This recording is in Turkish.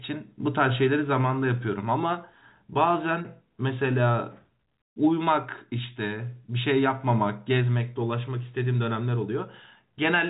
için bu tarz şeyleri zamanla yapıyorum. Ama bazen mesela uyumak işte, bir şey yapmamak, gezmek, dolaşmak istediğim dönemler oluyor. Genellikle